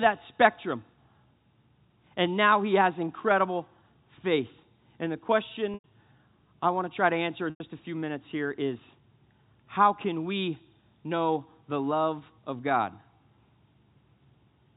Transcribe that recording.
that spectrum and now he has incredible faith. And the question I want to try to answer in just a few minutes here is how can we know the love of God?